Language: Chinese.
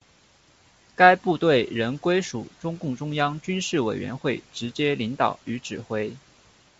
该部队仍归属中共中央军事委员会直接领导与指挥。